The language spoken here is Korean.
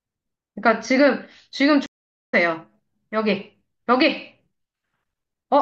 그러니까 지금, 지금 줘보세요. 여기, 여기!